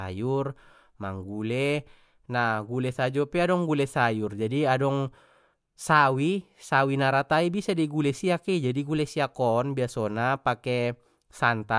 sayur manggule na gule sajo pe adong gule sayur jadi adong sawi sawi na rata i bisa dei i gule siak i jadi gule siak on biasona pake santan